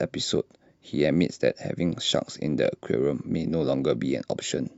episode he admits that having sharks in the aquarium may no longer be an option